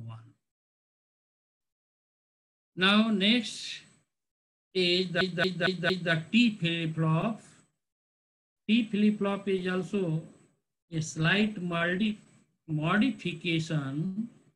1. Now next is the T flip-flop T flip-flop is also a slight modi modification